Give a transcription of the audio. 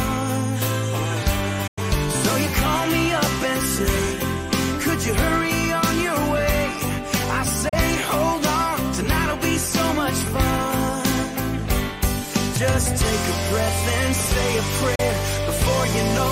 much fun. Just take a breath and say a prayer. Before you know